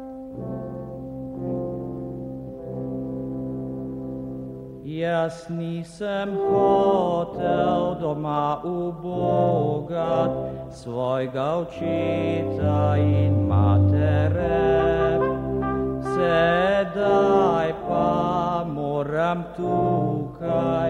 Jaz nisem hotel doma ubogat svojega očeta in matere. Sedaj pa moram tukaj